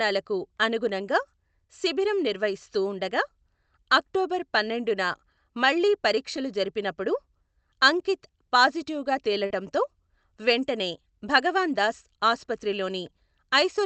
విధానాలకు అనుగుణంగా శిబిరం నిర్వహిస్తూ ఉండగా అక్టోబర్ పన్నెండున మళ్లీ పరీక్షలు జరిపినప్పుడు అంకిత్ పాజిటివ్ గా తేలటంతో వెంటనే భగవాన్ దాస్ ఆస్పత్రిలోని